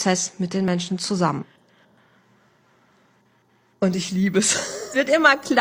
Prozess mit den Menschen zusammen. Und ich liebe es. wird immer